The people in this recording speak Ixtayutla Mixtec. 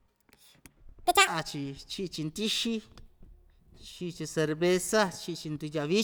tɨchaꞌa‑chi chiꞌi‑chi ndɨxɨ chiꞌi‑chi cerveza chiꞌi‑chi ndutya